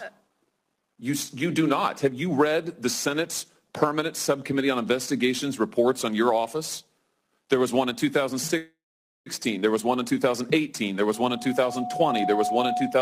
You, you do not. Have you read the Senate's Permanent Subcommittee on Investigations reports on your office? There was one in 2016. There was one in 2018. There was one in 2020. There was one in